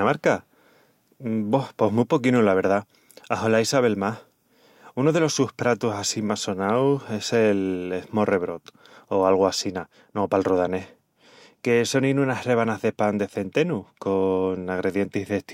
Dinamarca? Boh, pos mu poquinu, la verdá... Axolá i sabel más... Unu delos sus pratus assín más sonaus es el “smørrebrød”, o algu assina, no palru danés... que sonin unas rebanás de pan de centenu con agredientis destintus